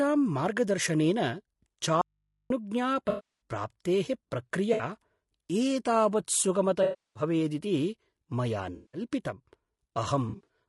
मार्गदर्शनेन चालनानुज्ञापत्रप्राप्तेः प्रक्रिया एतावत् सुगमतया भवेदिति मया न कल्पितम्, अहं